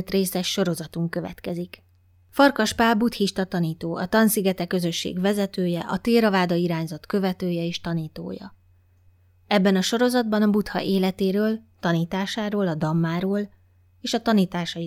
részes sorozatunk következik. Farkas Pál buddhista tanító, a Tanszigete közösség vezetője, a Téraváda irányzat követője és tanítója. Ebben a sorozatban a buddha életéről, tanításáról, a dammáról és a tanításait